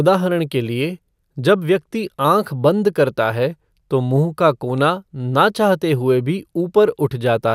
उदाहरण के लिए, जब व्यक्ति आँख बंद करता है, तो मुँह का कोना ना चाहते हुए भी ऊपर उठ जाता